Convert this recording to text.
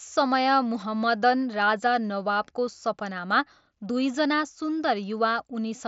समय मुहम्मदन राजा नवाबको सपनामा दुईजना सुन्दर युवा उनीसँग